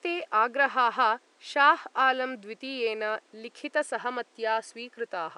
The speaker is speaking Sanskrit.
आग्रहाः शाह् आलम् द्वितीयेन लिखितसहमत्या स्वीकृताः।